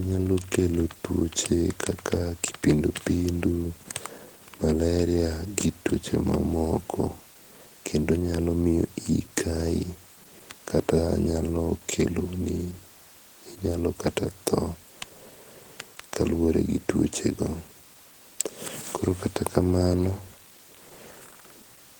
nyalo kelo tuoche kaka kipindupindu, malaria gi tuoche ma moko .Kendo nyalo miyo iyi kayi. Kata nyalo kelo ni, inyalo kata tho kaluore gi tuoche go. Koro kata kamano